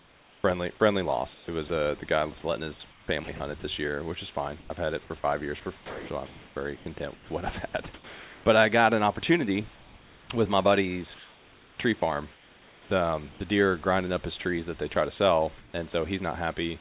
friendly friendly loss. It was uh, the guy that's letting his family hunt it this year, which is fine. I've had it for five years for free, so I'm very content with what I've had. But I got an opportunity with my buddies tree farm. The um, the deer are grinding up his trees that they try to sell, and so he's not happy.